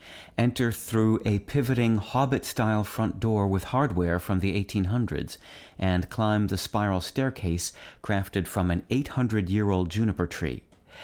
Enter through a pivoting hobbit style front door with hardware from the 1800s and climb the spiral staircase crafted from an 800 year old juniper tree